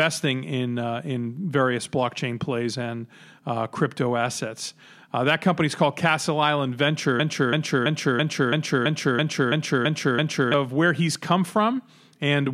investing in uh, in various blockchain plays and uh, crypto assets. Uh, that company is called Castle Island Ventures, of where he's come from and